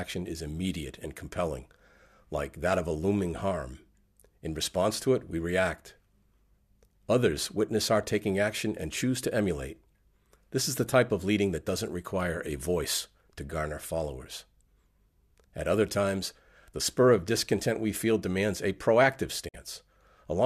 is immediate and compelling, like that of a looming harm. In response to it, we react. Others witness our taking action and choose to emulate. This is the type of leading that doesn't require a voice to garner followers. At other times, the spur of discontent we feel demands a proactive stance, along